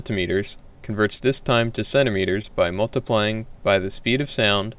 centimeters, converts this time to centimeters by multiplying by the speed of sound